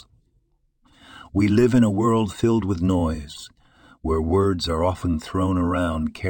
We live in a world filled with noise, where words are often thrown around